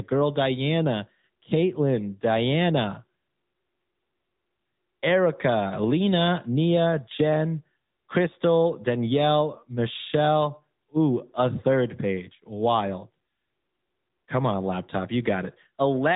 girl Diana, Caitlin, Diana, Erica, Lena, Nia, Jen, Crystal, Danielle, Michelle. Ooh, a third page. Wild. Come on, laptop. You got it.